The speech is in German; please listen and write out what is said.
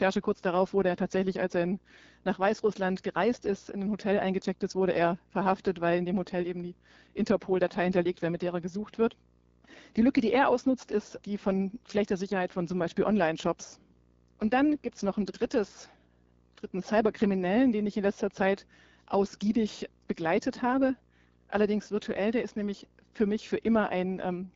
Recherche kurz darauf wurde er tatsächlich, als er in, nach Weißrussland gereist ist, in ein Hotel eingecheckt ist, wurde er verhaftet, weil in dem Hotel eben die Interpol-Datei hinterlegt wäre, mit der er gesucht wird. Die Lücke, die er ausnutzt, ist die von schlechter Sicherheit von zum Beispiel Online-Shops. Und dann gibt es noch ein drittes dritten Cyberkriminellen, den ich in letzter Zeit ausgiebig begleitet habe. Allerdings virtuell, der ist nämlich für mich für immer ein ähm,